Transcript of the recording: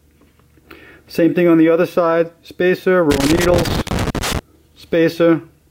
Same thing on the other side, spacer, row of needles, spacer,